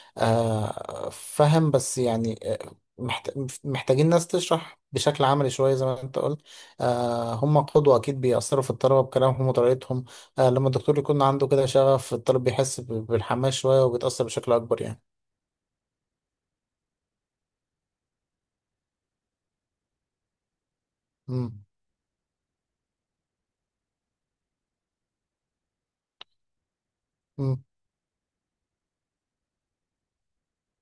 آه، فهم بس يعني آه، محت- محتاجين ناس تشرح بشكل عملي شويه زي ما انت قلت آه، هم قدوة أكيد بيأثروا في الطلبة بكلامهم وطريقتهم آه، لما الدكتور يكون عنده كده شغف الطالب بيحس ب- بالحماس شوية وبيتأثر بشكل أكبر يعني مم. مم.